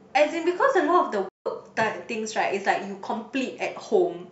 as in because a lot of the work done things right is like you complete at home